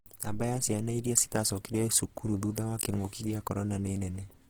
namba ya ciana iria citacokire cukuru thutha wa kĩng'uki gĩa korona nĩ nene.